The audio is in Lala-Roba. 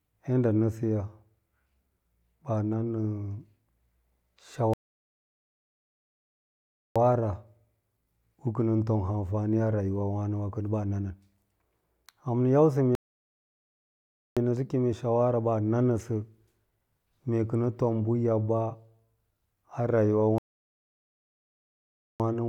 yadda nɚsɚya baa nanɚ shawara na kɚnɚn toni amfani a rayuwa nywànowà ɓaa na nɚn, ham nɚ yausɚ, nɚ sɚ keme shawara baa nanɚsɚ a bɚ ki yi pan tom yaɓba a nayu wawànowà,